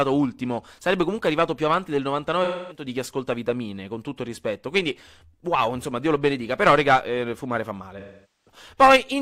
ultimo, sarebbe comunque arrivato più avanti del 99% di chi ascolta vitamine, con tutto il rispetto. Quindi, wow, insomma, Dio lo benedica. Però, raga, eh, fumare fa male, Poi, in